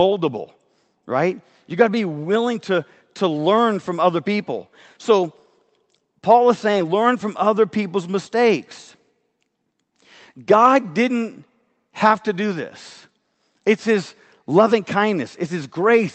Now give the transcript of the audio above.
moldable, right? You gotta be willing to, to learn from other people. So Paul is saying, learn from other people's mistakes. God didn't have to do this. It's his loving kindness, it's His grace,